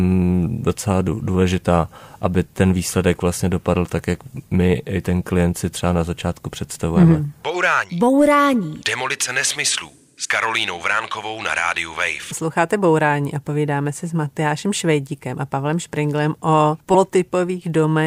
docela důležitá, aby ten výsledek vlastně dopadl tak, jak my i ten klient si třeba na začátku představujeme. Mm. Bourání. Bourání. Demolice nesmyslů s Karolínou Vránkovou na rádiu Wave. Posloucháte Bourání a povídáme se s Matyášem Švejdíkem a Pavlem Špringlem o polotypových domech